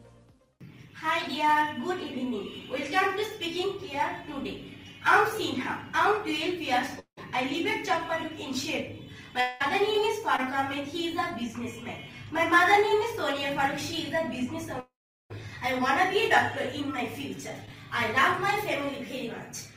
Hi dear, good evening. Welcome to Speaking Care today. I'm Sinha. I'm 12 years I live at Chappaduk in Sherpur. My father name is Farooq Ahmed. He is a businessman. My mother name is Sonia Farooq. She is a businesswoman I wanna be a doctor in my future. I love my family very much.